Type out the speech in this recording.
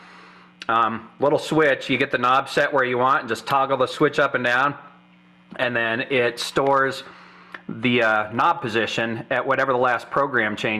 Um, little switch, you get the knob set where you want, and just toggle the switch up and down, and then it stores the uh, knob position at whatever the last program change